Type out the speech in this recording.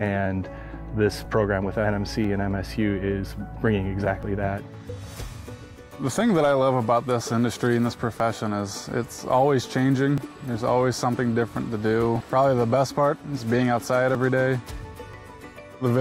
And this program with NMC and MSU is bringing exactly that. The thing that I love about this industry and this profession is it's always changing. There's always something different to do. Probably the best part is being outside every day. The